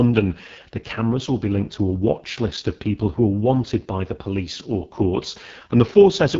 London. The cameras will be linked to a watch list of people who are wanted by the police or courts, and the force says it